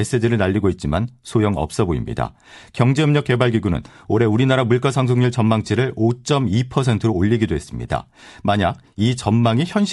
메시지를 날리고 있지만 소용 없어 보입니다. 경제협력개발기구는 올해 우리나라 물가 상승률 전망치를 5.2%로 올리기도 했습니다. 만약 이 전망이